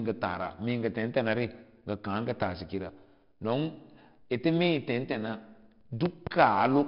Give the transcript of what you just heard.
nga taara mee nga tenteanri nga kaa nga taa sikira don ete mee yi tetens duka a